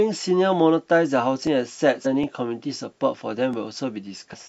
seniors monetise their housing assets strengthening community support for them will also be discussed